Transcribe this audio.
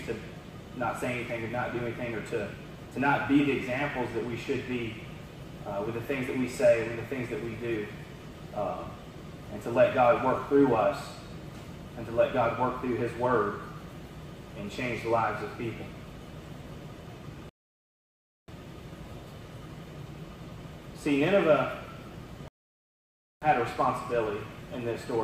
to not say anything or not do anything or to, to not be the examples that we should be uh, with the things that we say, and the things that we do, uh, and to let God work through us and to let God work through His Word and change the lives of people. See, Nineveh had a responsibility in this story.